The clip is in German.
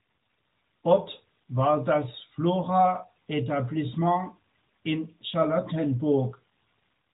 Ort war das „Flora-Etablissement“ in Charlottenburg.